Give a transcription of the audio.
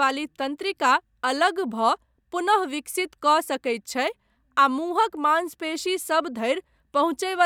तन्त्रिका अलग भऽ पुनः विकसित कऽ सकैत छै आ मुँहक माँसपेशीसभ धरि पहुँचयवला